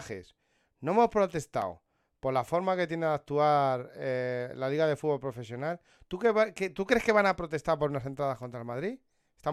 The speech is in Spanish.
no hemos protestado por la forma que tiene de actuar la Liga de Fútbol Profesional, ¿tú, ¿tú crees que van a protestar por unas entradas contra el Madrid? ¿Estamos